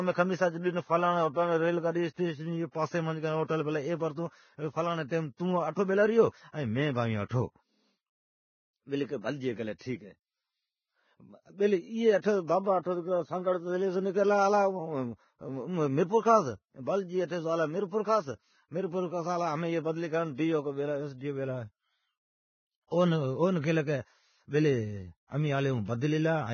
فلاڑین ٹیمان بر فلاڑی ڈن اسٹیشنی جی پاسیم ھوٹل پلی ہے ایم آیومینبھی آوین اٹھو بیلی بھلجیی کیلی ٹھیک ہے۔ بیلی بابا سانگھڑیس آلا میرپورخاص ائین بھلجی عمرکوٹاس الا میرپور خاص۔ بیلی ایی گلی ڈی ای ٹھون ڈی او بیلا ھوی، اون کیلی بیلی امینالی ھون بدلی لی